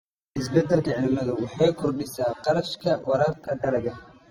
Isbeddelka cimiladu waxay kordhisay kharashka waraabka dalagga.